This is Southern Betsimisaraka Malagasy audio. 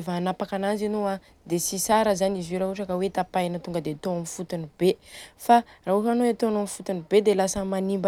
reva manapaka ananjy anô a dia tsy tsara zany izy io raha ohatra ka tonga dia tapahina hatramin'ny fotony be. Fa raha ohatra ka hoe atônô am fotony be dia lasa manimba